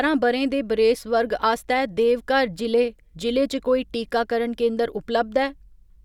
ब'रें दे बरेस वर्ग आस्तै देवघर जि'ले जि'ले च कोई टीकाकरण केंदर उपलब्ध ऐ ?